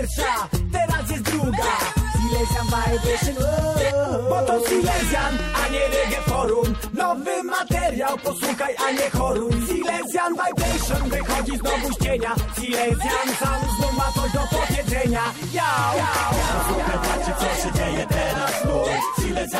vibration oh. Bo to Silesian, a nie Reggae Forum Nowy materiał, posłuchaj, a nie choruj Silesian Vibration wychodzi znowu z cienia Silesian sam znów ma coś do powiedzenia Ja, jał, Posłuchajcie, co się dzieje teraz tu Silesian